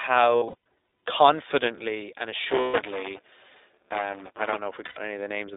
how confidently and assuredly. Um, I don't know if we any of the names